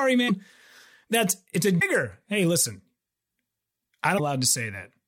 man. That's it's a jigger. Hey, listen, I allowed to say that.